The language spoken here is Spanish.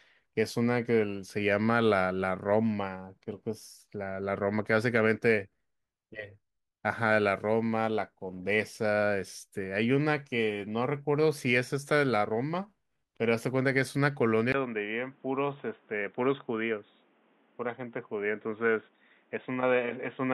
que es una que el- se llama la, la Roma, creo que es la, la Roma, que básicamente Bien. Ajá, la Roma, la Condesa, este, hay una que no recuerdo si es esta de la Roma, pero hazte cuenta que es una colonia donde viven puros, este, puros judíos, pura gente judía, entonces es una de, es es una